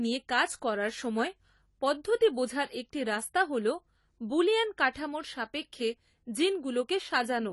নিয়ে কাজ করার সময় পদ্ধতি বোঝার একটি রাস্তা হল, বুলিয়ান কাঠামোর সাপেক্ষে জিনগুলোকে সাজানো।